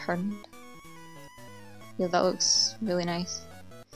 turned. Yeah, that looks really nice.